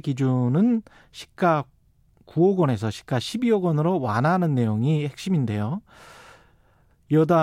기준은 시가 9억 원에서 시가 12억 원으로 완화하는 내용이 핵심인데요.